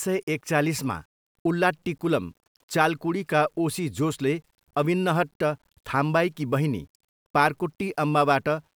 सय एकचालिसमा, उल्लाट्टिकुलम, चालकुडीका ओसी जोसले अविन्हट्ट थाम्बाईकी बहिनी पारकुट्टी अम्माबाट